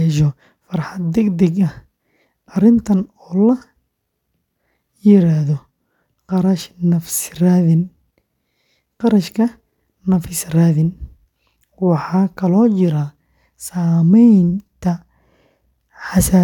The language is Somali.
hesho farxad degdeg ah, arrintan oo la yiraahdo "kharashka nafis-raadinta", waxaa kaloo jira saameynta